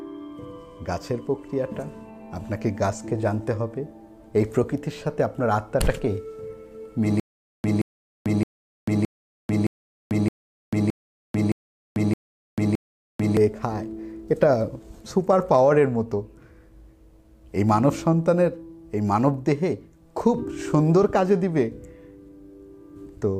গাছের প্রক্রিয়াটা আপনাকে গাছকে জানতে হবে এই প্রকৃতির সাথে আপনার আত্মাটাকে মিলিয়ে যেয়ে খায় এটা সুপার পাওয়ারের মতো এই মানব সন্তানের এই মানব দেহে খুব সুন্দর কাজে দিবে তো